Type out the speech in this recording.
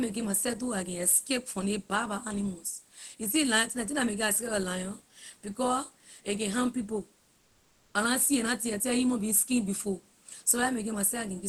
make it myself too I can escape from ley bad bad animals you see lion thing ley thing la make it I scare lor lion because a can harm people I na see a na tear tear human being skin before so la a make it myself I can be